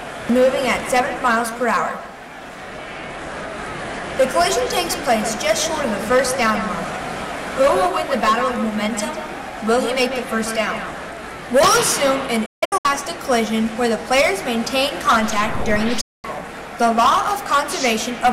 moving at 7 miles per hour. The collision takes place just short of the first down mark. Who will win the battle of momentum? Will he make the first down? We'll assume an inelastic collision where the players maintain contact during the tackle. The law of conservation of